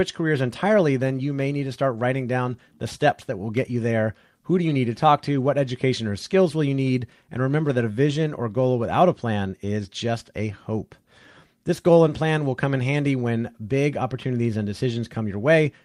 careers entirely, then you may need to start writing down the steps that will get you there. Who do you need to talk to? What education or skills will you need? And remember that a vision or goal without a plan is just a hope. This goal and plan will come in handy when big opportunities and decisions come your way.